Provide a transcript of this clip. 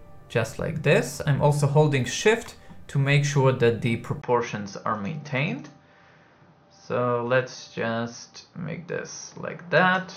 just like this. I'm also holding shift to make sure that the proportions are maintained. So let's just make this like that